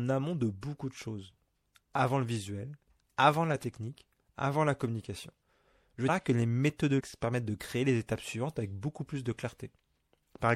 amont de beaucoup de choses. Avant le visuel, avant la technique, avant la communication. Je veux là que les méthodologies UX permettent de créer les étapes suivantes avec beaucoup plus de clarté. Par